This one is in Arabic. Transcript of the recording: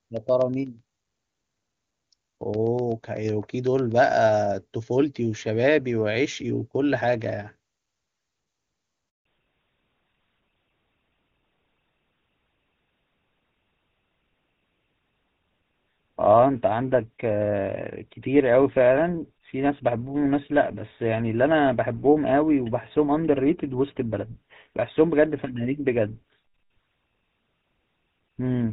يا ترى مين اوه كايروكي دول بقى طفولتي وشبابي وعشقي وكل حاجة يعني اه انت عندك آه، كتير قوي فعلا في ناس بحبهم وناس لا بس يعني اللي انا بحبهم قوي وبحسهم اندر ريتد وسط البلد بحسهم بجد فنانين بجد امم